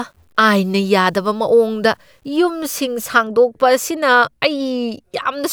ꯑꯥꯏꯟꯅ ꯌꯥꯗꯕ ꯃꯑꯣꯡꯗ ꯌꯨꯝꯁꯤꯡ ꯁꯥꯡꯗꯣꯛꯄ ꯑꯁꯤꯅ ꯑꯩ ꯌꯥꯝꯅ